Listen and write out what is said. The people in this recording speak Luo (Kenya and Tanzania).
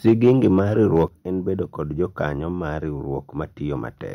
sigingi mar riwruok en bedo kod jokanyo mar riwruok matiyo matek